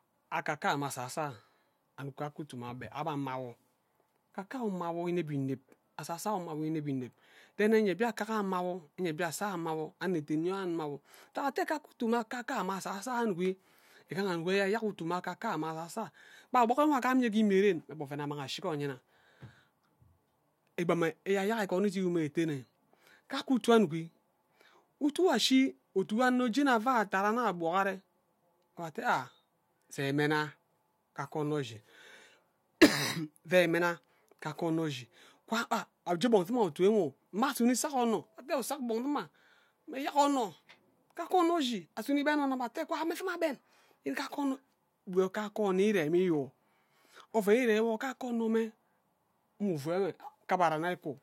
akakawo mma asaso anuk kake utu mma abhe ama wo akaka wo ima wo ineb ineb asasa wo uma wo ineb ineb then amme mbiakak ama wo mbia se wo ama wo onno etho yon ayor ama wo ate kake itu mme akaka yo mme asasa yo anuk igaha anuk eyeyak uta mme akaka yo mme asa so anyo gba obok nwo agam nye ke imie ren mme gba nke amang mme ashi ke onwina egbi ama eyeyak ekwon nwo ije irom etene kake utu anuki utu nwo ashi kime anno avai atad inai ugbok are abhe ate kake onno eshi isai mme nna kake onno eshi aje ogbon jeke enwe otu enwe mma asuno isak onno abhe atte aje bon rim mme eyak onno kake onne eshi asuno igben onno abhe ate wan agben nnye kake onno wo kake onno irem i aven irem ivo kake mme